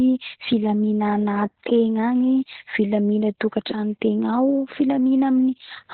filamina anaty tegna agny filamina tokatrano tegna ao filamina